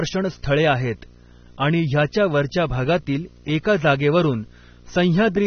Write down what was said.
आकर्षण स्थळे आहेत आणि ह्याच्या वरच्या भागातील एका जागेवरून सह्याद्रीचे